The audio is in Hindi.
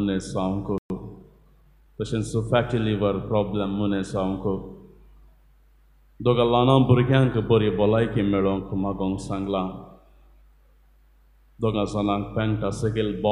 मनेस जावंक तशेंच फैटी लिवर प्रॉब्लम मनेस जावंक दोगा लाना भुरग्यांक बरी भलायकी मेळोवंक मागोवंक dongasanang pentasekil